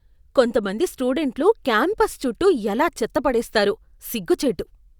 కొంతమంది స్టూడెంట్లు క్యాంపస్ చుట్టూ ఎలా చెత్త పడేస్తారో, సిగ్గుచేటు.